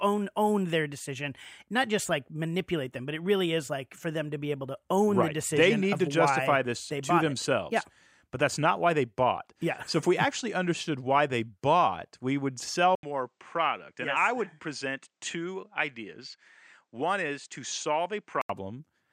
own own their decision, not just like manipulate them, but it really is like for them to be able to own right. the decision. They need to justify this to themselves. It. Yeah but that's not why they bought. Yeah. So if we actually understood why they bought, we would sell more product. And yes. I would present two ideas. One is to solve a problem.